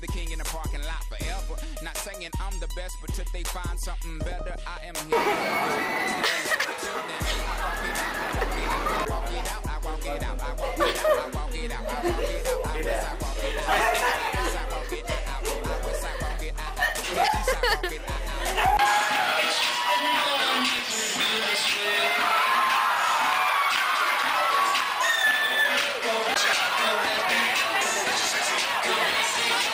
the king in the parking lot forever. Not saying I'm the best, but till they find something better, I am here.